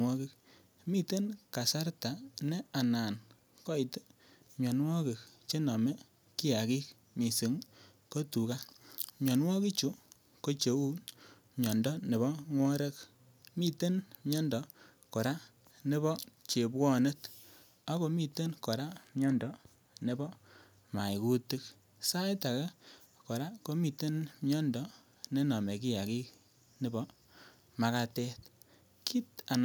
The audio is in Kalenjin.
mionwokik miten kasarta ne anan koit ii mionwokik che nome kiagik missing ko tuga, mionwokik chu ko che uu miondo nebo mworek. Miten miondo koraa nebo chebwonet ak komii koraa miondo nebo maigutik, sait agee koraa komiten miondo nenome kiagik nenome makatet. Kit anan